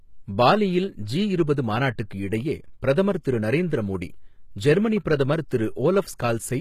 பாலியில் G இருபது மாநாட்டுக்கு இடையே பிரதமர் திரு நரேந்திர மோடி, ஜெர்மனி பிரதமர் திரு ஓலஃப் ஸ்கால்சை